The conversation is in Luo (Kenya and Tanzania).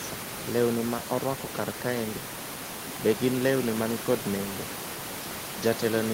pesa, lewni ma orwako kar kaendi be gin lewni mani kod nengo. Jatelo